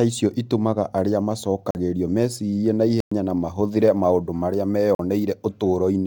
icio itũmaga arĩa macokagĩrio mecirie na ihenya na mahũthĩre maũndũ marĩa meyoneire ũtũũro-inĩ.